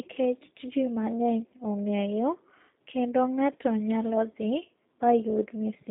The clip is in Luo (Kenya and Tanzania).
nikech ji mang'eny ong'eyo kendo ng'ato nyalo dhi mayud